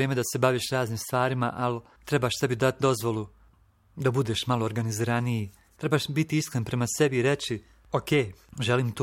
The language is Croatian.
vrijeme da se baviš raznim stvarima, ali trebaš sebi dati dozvolu da budeš malo organiziraniji. Trebaš biti iskren prema sebi i reći, ok, želim